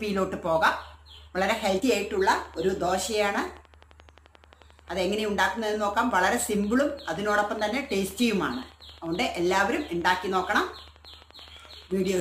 റെസിപ്പിയിലോട്ട് പോകാം വളരെ ഹെൽത്തി ആയിട്ടുള്ള ഒരു ദോശയാണ് അതെങ്ങനെ ഉണ്ടാക്കുന്നതെന്ന് നോക്കാം വളരെ സിമ്പിളും അതിനോടൊപ്പം തന്നെ ടേസ്റ്റിയുമാണ് അതുകൊണ്ട് എല്ലാവരും ഉണ്ടാക്കി നോക്കണം വീഡിയോ